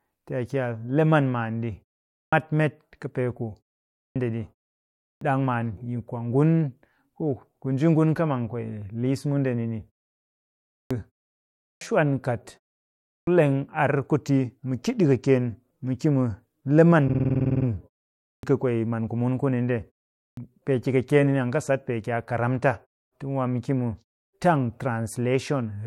ti a ki a le man maan ɗi mat met kɨpee ku nde ɗi. ɗang maan yi kwaangun ku ku nji ngun kɨ mang kwee liis mu ndeni ni, ɓe shwan kat leng ar ku ti mu ki ɗi kɨkyeen, mu ki mu le man kɨ kwee man ku mun kuni nde. Pee ki kɨkyeen ni ni, a kɨ sat a pee ki karamta, timu waa mu ki mu tang translation